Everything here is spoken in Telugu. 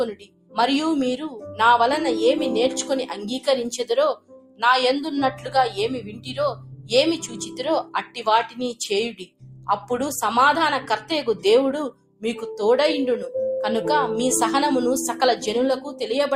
మరియు మీరు నా వలన ఏమి నేర్చుకొని అంగీకరించెదరో నా ఎందున్నట్లుగా ఏమి వింటిరో ఏమి చూచితిరో అట్టి వాటిని చేయుడి అప్పుడు సమాధాన కర్తయగు దేవుడు మీకు తోడయిండును కనుక మీ సహనమును సకల జనులకు